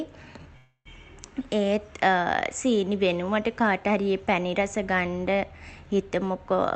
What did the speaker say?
ඒත් සීනි වෙනුවට කාට හරි ඒ පැණි රස ගන්ඩ හිතමුකෝ